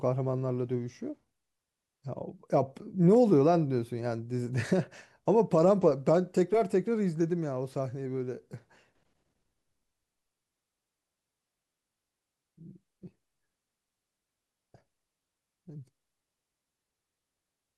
kahramanlarla dövüşüyor. Ya, ya p- ne oluyor lan diyorsun yani dizide. Ama parampa ben tekrar tekrar izledim ya o sahneyi böyle.